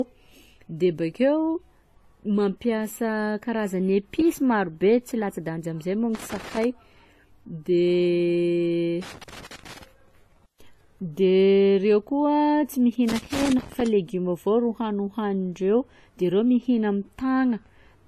de bakeo mampiasa karazany episy marobe tsy latsa-danja am'izay moa gny sakay, de de reo koa tsy mihina hena fa legioma avao ro hany hohanindreo de reo mihina amy tàgna,